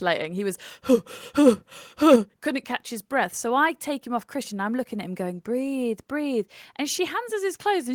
He was huh, huh, huh, couldn't catch his breath. So I take him off Christian. I'm looking at him, going, "Breathe, breathe." And she hands us his clothes, and